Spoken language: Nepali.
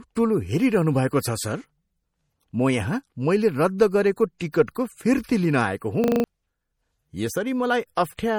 टुलुटुलु हेरिरहनुभएको छ सर? म यहाँ मैले रद्द गरेको टिकटको फिर्ती लिन आएको हुँ। यसरी मलाई अफ्ठ्यारो